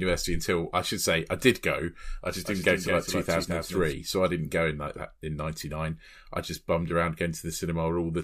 university until I should say I did go. I just didn't go to like 2003, so I didn't go in like that in '99. I just bummed around going to the cinema all the